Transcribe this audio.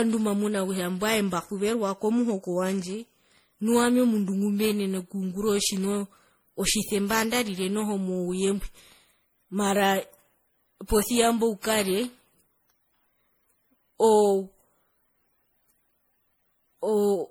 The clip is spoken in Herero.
ndimbamuna kutja mbasuverwa komuhoko wandje nu owamiomundu ngumeenene okungura otjina otjisemba nandarire mouye noho mouye mbwi mara posia imboukare oo o